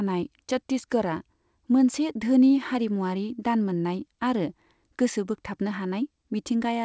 थानाय छत्तीसगरआ मोनसे धोनि हारिमुवारि दान मोननाय आरो गोसो बोगथाबनो हानाय मिथिंगायारि